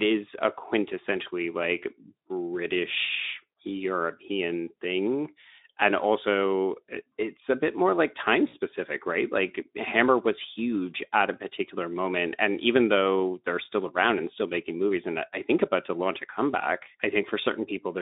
is a quintessentially like British European thing. And also, it's a bit more like time specific, right? Like, Hammer was huge at a particular moment. And even though they're still around and still making movies, and I think about to launch a comeback, I think for certain people, they're